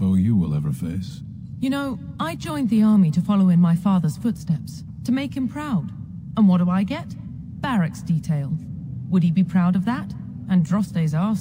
foe you will ever face. You know, I joined the army to follow in my father's footsteps, to make him proud. And what do I get? barracks detail. Would he be proud of that? Andraste's arse